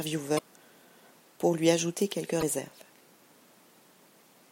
intervieveur pour lui ajouter quelques réserves